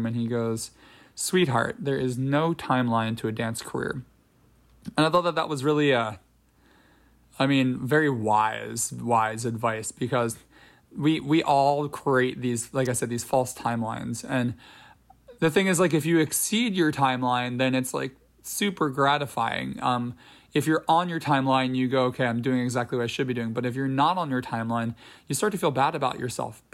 and he goes, Sweetheart, there is no timeline to a dance career. And I thought that that was really a, uh, I mean, very wise, wise advice because we we all create these, like I said, these false timelines, and the thing is like if you exceed your timeline then it's like super gratifying um, if you're on your timeline you go okay i'm doing exactly what i should be doing but if you're not on your timeline you start to feel bad about yourself